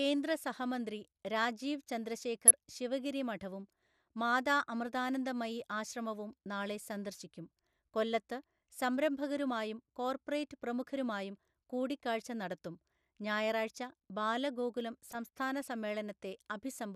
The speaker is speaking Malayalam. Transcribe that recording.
കേന്ദ്ര സഹമന്ത്രി രാജീവ് ചന്ദ്രശേഖർ ശിവഗിരി മഠവും, മാതാ അമൃതാനന്ദമയി ആശ്രമവും നാളെ സന്ദർശിക്കും കൊല്ലത്ത് സംരംഭകരുമായും കോർപ്പറേറ്റ് പ്രമുഖരുമായും കൂടിക്കാഴ്ച്ച നടത്തും ഞായറാഴ്ച ബാലഗോകുലം സംസ്ഥാന സമ്മേളനത്തെ അഭിസംബോധന